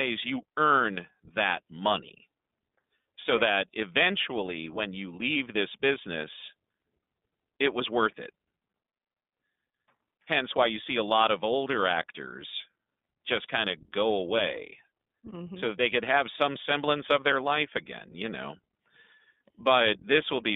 ways, you earn that money so that eventually, when you leave this business, it was worth it. Hence, why you see a lot of older actors just kind of go away mm-hmm. so that they could have some semblance of their life again, you know. But this will be